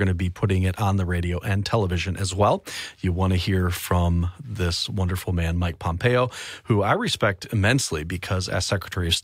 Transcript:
going to be putting it on the radio and television as well. You want to hear from this wonderful man, Mike Pompeo, who I respect immensely because as Secretary of